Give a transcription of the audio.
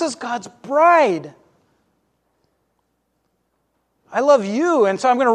is God's bride. I love you, and so I'm going to